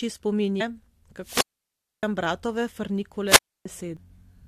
spomin bratove frnikole besede.